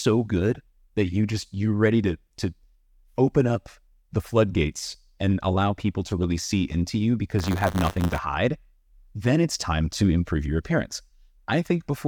good that you just, you're ready to, to open up the floodgates and allow people to really see into you because you have nothing to hide, then it's time to improve your appearance. I think before